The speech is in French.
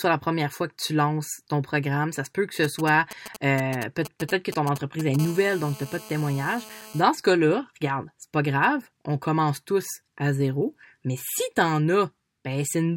soit la première fois que tu lances ton programme, ça se peut que ce soit euh, peut-être que ton entreprise est nouvelle, donc tu n'as pas de témoignage. Dans ce cas-là, regarde, c'est pas grave, on commence tous à zéro, mais si tu en as, ben, c'est une